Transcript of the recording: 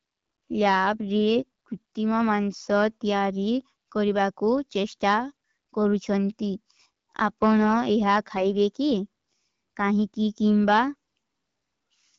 ଯାବ ରେ କୃତିମା ମାନସ୍ତ ତିଯାରୀ କରିବା କୋ ଚେଷ୍ଟା କରୁଛନତୀ। ଆପନା ଏହା ଖାଈବେ କୀ?। କାଁହୀ କୀ କୀଂବା?।